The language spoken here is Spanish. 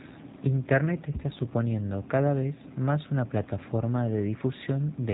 Internet está suponiendo cada vez más una plataforma de difusión del